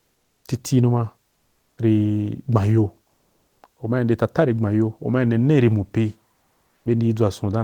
titi numa ri gbanyo u ma nde tata rì gbanyo u ma ya nene to mo pe be ndu dʒwa son